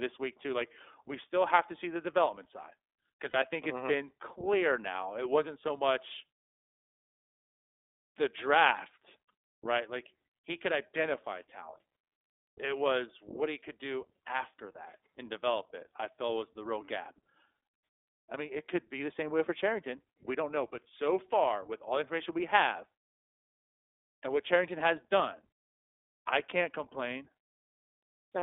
this week too. Like we still have to see the development side because I think it's has mm-hmm. been clear now. It wasn't so much the draft, right? Like he could identify talent. It was what he could do after that and develop it. I felt was the real mm-hmm. gap. I mean, it could be the same way for Cherington. We don't know, but so far, with all the information we have and what Cherington has done, I can't complain.